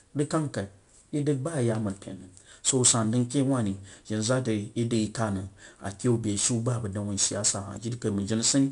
rag kung kai? I dasa ba ya mari pen mang so san tang ba ya mari pen mang so san tans ke yau wahri jena zaa dri ida'g kad nang ake yau be shiu ba abag danyi siyasa hah jiri kaməns jem nsah